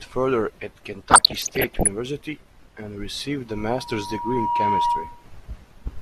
further at Kentucky State University and received a Master's degree in Chemistry.